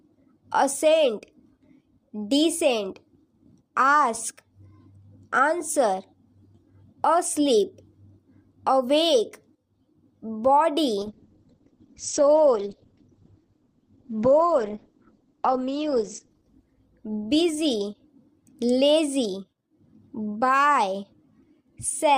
ascend, descend, ask, answer, asleep, awake, body, soul, bore, amuse, busy, lazy, buy, sell.